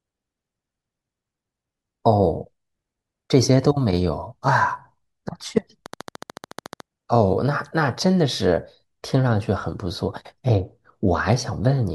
哦，这些都没有啊，那确哦，那那真的是听上去很不错，哎，我还想问